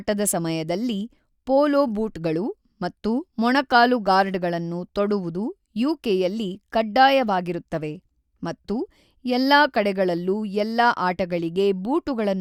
ಆಟದ ಸಮಯದಲ್ಲಿ ಪೋಲೊ ಬೂಟ್‌ಗಳು ಮತ್ತು ಮೊಣಕಾಲು ಗಾರ್ಡ್‌ಗಳನ್ನು ತೊಡುವುದು ಯುಕೆಯಲ್ಲಿ ಕಡ್ಡಾಯವಾಗಿರುತ್ತವೆ ಮತ್ತು ಎಲ್ಲಾ ಕಡೆಗಳಲ್ಲೂ ಎಲ್ಲಾ ಆಟಗಳಿಗೆ ಬೂಟುಗಳನ್ನು